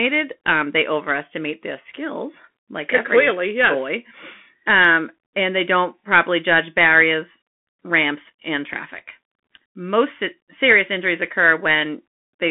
Um, they overestimate their skills, like yeah, clearly, yes. boy. Um, and they don't properly judge barriers, ramps, and traffic. Most serious injuries occur when they